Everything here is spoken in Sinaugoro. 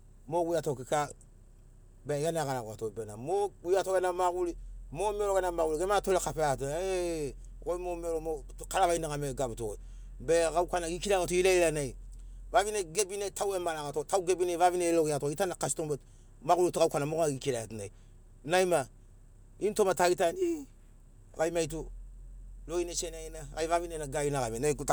mo guiato kika egarawaiato be namo mo guiato gena maguri mo mero gena maguri gema tore kafaiato e goi mo mero tum o karavei nogamo eve gabuto goi be gukana gikiragiato ilailanai vavine gebinai tau emaragato goi tau gebinai vavine elogeato goi gitana kastom i tu gaukana mogo gikiragiato nai ma initoma ta gitaiani i gai mai tu rorina senagina gai vavinena gari na gaveini